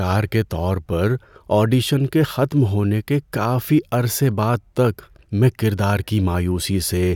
کے طور پر، آڈیشن کے ختم ہونے کے کافی عرصے بعد تک میں کردار کی مایوسی سے